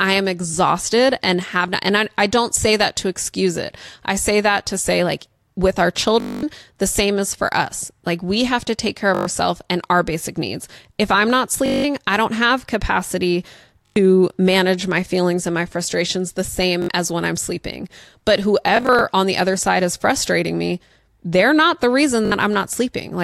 I am exhausted and have not, and I, I don't say that to excuse it. I say that to say, like, with our children, the same is for us. Like we have to take care of ourselves and our basic needs. If I'm not sleeping, I don't have capacity to manage my feelings and my frustrations the same as when I'm sleeping. But whoever on the other side is frustrating me, they're not the reason that I'm not sleeping. Like,